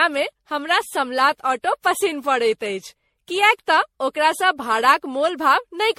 हमरा समलात ऑटो पसिन्न पड़ैत अछि किएक तँ ओकरासँ भाड़ा क मोलभाव नहि